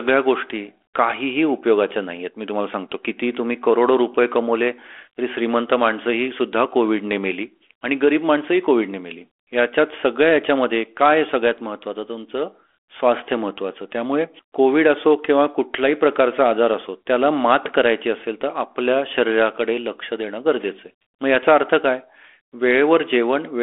सगळ्या गोष्टी काहीही उपयोगाच्या नाही आहेत मी तुम्हाला सांगतो किती तुम्ही करोडो रुपये कमवले तरी श्रीमंत माणसंही सुद्धा कोविडने मेली आणि गरीब माणसंही कोविडने मेली याच्यात सगळ्या याच्यामध्ये काय सगळ्यात महत्त्वाचं तुमचं स्वास्थ्य महत्त्वाचं त्यामुळे कोविड असो किंवा कुठलाही प्रकारचा आजार असो त्याला मात करायची असेल तर आपल्या शरीराकडे लक्ष देणं गरजेचं आहे मग याचा अर्थ काय वेळेवर जेवण